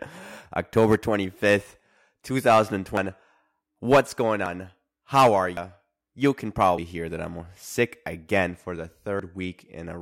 October 25th, 2021. What's going on? How are you? You can probably hear that I'm sick again for the third week in a